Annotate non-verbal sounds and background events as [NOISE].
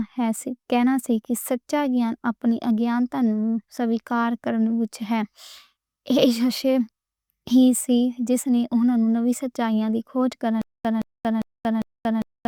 [HESITATION] ہے۔ کہ سچا گیان اپنی اگّیانتا نوں سویکار کرنے وِچ ہے۔ [HESITATION] ایہ سندہے ہی سی جس نے انہاں نویں سچائیاں دی کھوج کرنے وگیانک